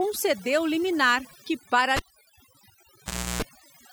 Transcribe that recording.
concedeu liminar que paralisou